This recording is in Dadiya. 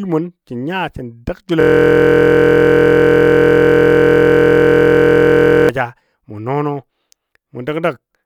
sən nya sə dəg jəl ja mu nɔ nɔ mu dəg dəg